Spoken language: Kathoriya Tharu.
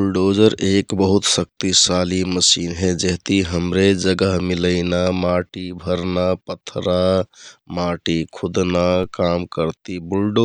बुलडोजर एक बहुत शक्तिशालि मसिन हे जेहति हमरे जगहमे मिलैना, माटि भरना, पथरा, माटि खुदना काम करति ।